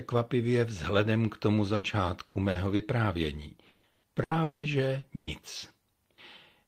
překvapivě vzhledem k tomu začátku mého vyprávění. Právě že nic.